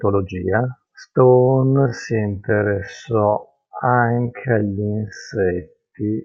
all'ornitologia, Stone si interessò anche agli insetti